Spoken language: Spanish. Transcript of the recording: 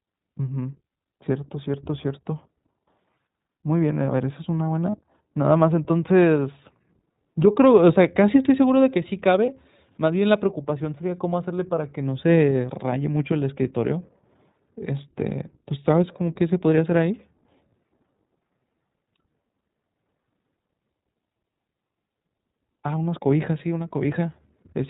ujú, Cierto, cierto, cierto. Muy bien, a ver, esa es una buena. Nada más, entonces, yo creo, o sea, casi estoy seguro de que sí cabe. Más bien la preocupación sería cómo hacerle para que no se raye mucho el escritorio. Este, ¿tú sabes cómo que se podría hacer ahí? Ah, unas cobijas, sí, una cobija. Es